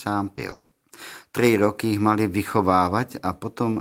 sám pil. Tri roky ich mali vychovávať a potom